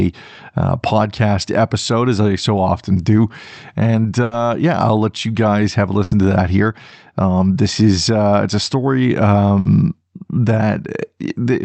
a uh, podcast episode, as I so often do. And uh, yeah, I'll let you guys have a listen to that here. Um, this is it's a story. Um, that the,